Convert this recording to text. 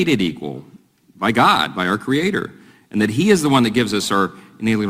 equal by God, by our Creator, and that He is the one that gives us our inalienable